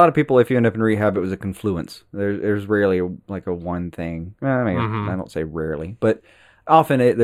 lot of people, if you end up in rehab, it was a confluence. There, there's rarely a, like a one thing. I mean, mm-hmm. I don't say rarely, but often it,